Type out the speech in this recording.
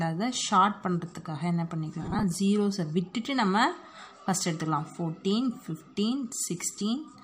அதை ஷார்ட் பண்ணுறதுக்காக என்ன பண்ணிக்கலாம்னா ஜீரோஸை விட்டுட்டு நம்ம ஃபஸ்ட் எடுத்துக்கலாம் ஃபோர்டீன் ஃபிஃப்டீன் சிக்ஸ்டீன்